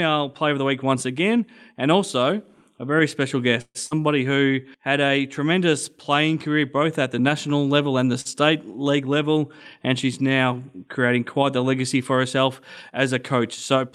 our play of the Week once again. And also, a very special guest, somebody who had a tremendous playing career both at the national level and the state league level, and she's now creating quite the legacy for herself as a coach. So,